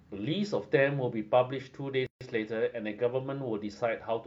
a list of them will be publish two days later and the government will decide how to